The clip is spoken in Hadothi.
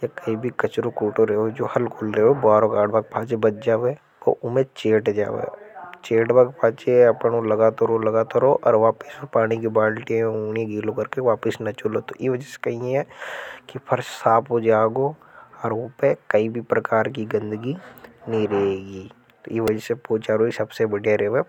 कई भी कच्चरों कूटो तो रहे हो जो हल्कुल रहे हो बहुत। बावरों खड़बा के पाछे बच जावे उमे चेट जाओ चेटबा के पाछे अपनों लगाता रहो लगाता रहो और वापिस पानी के बाल। के उन्हें गेलों करके वापिस न चुलो तो यह वजह से कहीं है कि फर्स्ट साप हो जाओ और ऊपर कई भी। प्रकार की गंधगी नहीं रहेगी तो यह वजह से पूछारों ही सबसे बढ़िया रहे